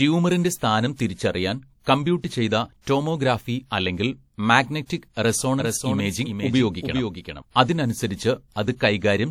ട്യൂമറിൻ്റെ സ്ഥാനം തിരിച്ചറിയാൻ കമ്പ്യൂട്ട് ചെയ്ത ടോമോഗ്രാഫി അല്ലെങ്കിൽ മാഗ്നെറ്റിക് റെസൊണൻസ് ഇമേജിംഗ് ഉപയോഗിക്കണം, അതിനനുസരിച്ച് അത് കൈകാര്യം